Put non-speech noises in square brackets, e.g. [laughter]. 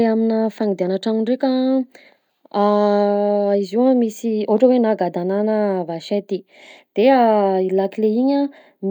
aminà fanidiàna tragno ndraika a: [hesitation] izy io a misy ohatra hoe na gadana na vachette, de [hesitation] i lakle igny a